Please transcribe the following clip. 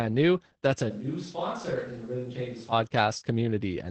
new. That's a new sponsor in the Rhythm Changes podcast community, and